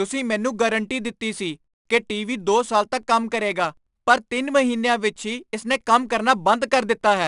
ਤੁਸੀਂ ਮੈਨੂੰ ਗਾਰੰਟੀ ਦਿੱਤੀ ਸੀ ਕੀ ਟੀਵੀ ਦੋ ਸਾਲ ਤੱਕ ਕੰਮ ਕਰੇਗਾ ਪਰ ਤਿੰਨ ਮਹੀਨਿਆਂ ਵਿੱਚ ਹੀ ਇਸ ਨੇ ਕੰਮ ਕਰਨਾ ਬੰਦ ਕਰ ਦਿੱਤਾ ਹੈ!